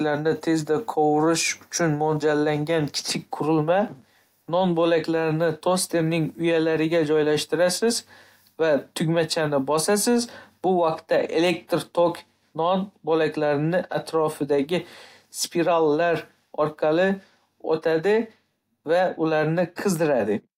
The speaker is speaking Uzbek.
bo‘laklarini tezda qovurish uchun mo‘ljallangan kichik qurilma. Non bo'laklarini tosterning uyalariga joylashtirasiz va tugmachani bosasiz. Bu vaqtda elektr tok non bo'laklari atrofidagi spirallar orqali o'tadi va ularni qizdiradi.